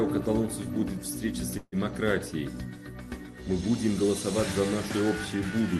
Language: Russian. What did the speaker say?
у каталонцев будет встреча с демократией. Мы будем голосовать за наше общее будущее.